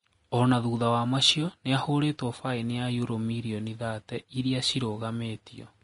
Ona thutha wa macio niahuritwo faini ya euro mirioni thate iria cirũgamitio.